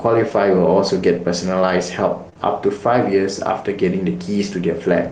qualify will also get personalised help up to five years after getting the keys to their flat